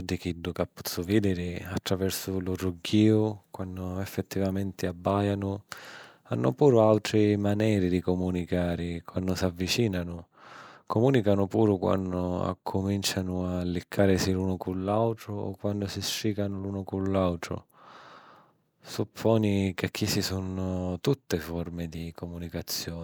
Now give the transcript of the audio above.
di chiddu ca pozzu vìdiri, attraversu lu rugghiu, quannu effettivamenti abbàianu... Hannu puru àutri maneri di cumunicari quannu s'avvicìnanu. Cumùnicanu puru quannu accumìncianu a liccàrisi l'unu cu l'àutru o quannu si strìcanu l'unu cu l'àutru. Supponi ca chisti sunno tutte forme di cumunicazioni